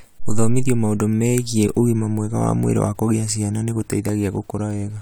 Gũthomithio maũndũ megiĩ ũgima mwega wa mwĩrĩ wa kũgĩa ciana nĩ gũgũgũteithia gũkũra wega.